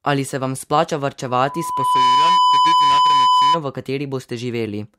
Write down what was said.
Ali se vam splača varčevati, s posojilom kupiti nepremičnino, v kateri boste živeli?